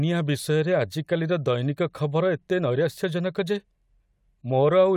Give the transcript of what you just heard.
ଦୁନିଆ ବିଷୟରେ ଆଜିକାଲିର ଦୈନିକ ଖବର ଏତେ ନୈରାଶ୍ୟଜନକ ଯେ ମୋର ଆଉ